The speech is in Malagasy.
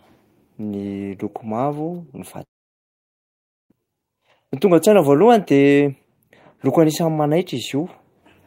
ny loko mavo ny Vatican Ny tonga ao an-tsaina voalohany de loko anisany manaitra izy io